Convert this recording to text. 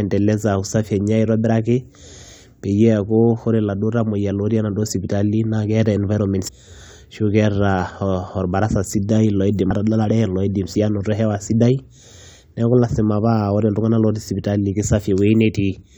peendeleza usafi enye aitobiraki peyie eeku ore iladuo tamueyia lotii enaduo sipitali naake eeta environment ashu keeta oo oo orbarasa sidai loidim aatadalare, loidim sii anaoto hewa sidai. Neeku lazima paa ore iltung'anak lotii sipitali kisafi ewuei netii.